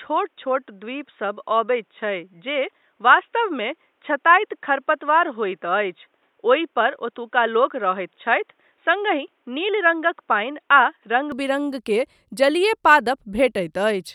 छोट छोट द्वीपसब अबैत छै जे वास्तवमे छताइत खरपतवार होइत अछि, ओहिपर ओतुका लोक रहैत छथि सङ्गहि नील रङ्गक पानि आ रङ्ग बिरङ्ग के जलीय पादप भेटैत अछि।